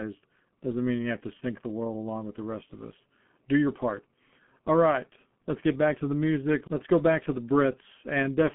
doesn't mean you have to sink the world along with the rest of us. Do your part. All right, let's get back to the music. Let's go back to the Brits, and definitely